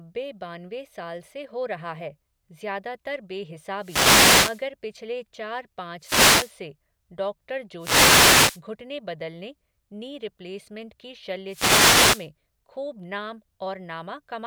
नब्बे बानवे साल से हो रहा है, ज़्यादातर बेहिसाबी, मगर पिछले चार पांच साल से, डॉक्टर जोशी ने, घुटने बदलने, नी रिप्लेसमेंट की शल्य चिकित्सा में, खूब नाम और नामा